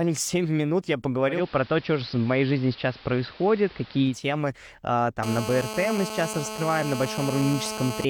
7 минут я поговорил про то, что же в моей жизни сейчас происходит, какие темы э, там на БРТ мы сейчас раскрываем на большом руническом